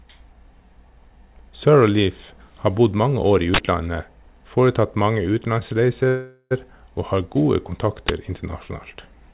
Sirleaf har bodd mange år i utlandet, foretatt mange utenlandsreiser og har gode kontakter internasjonalt.